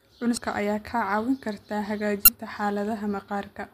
Cunista ayaa kaa caawin karta hagaajinta xaaladda maqaarka.